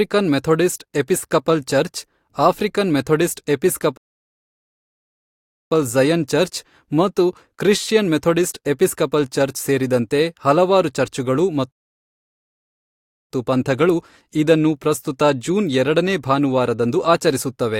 African Methodist Episcopal Church, African Methodist Episcopal Zion Church ಮತ್ತು Christian Methodist Episcopal Church ಸೇರಿದಂತೆ ಹಲವಾರು ಚರ್ಚುಗಳು ಮತ್ತು ಪಂಥಗಳು ಇದನ್ನು ಪ್ರಸ್ತುತ ಜೂನ್ ಎರಡನೇ ಭಾನುವಾರದಂದು ಆಚರಿಸುತ್ತವೆ.